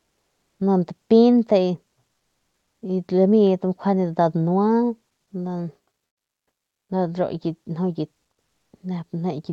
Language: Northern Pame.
ni pint lamidat kjuande mjau danua ru kit